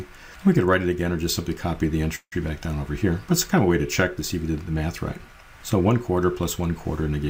We could write it again or just simply copy the entry back down over here. But it's kind of a way to check to see if we did the math right. So one quarter plus one quarter negated.